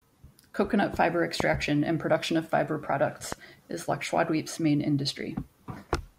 Coconut fibre extraction and production of fibre products is Lakshadweep's main industry.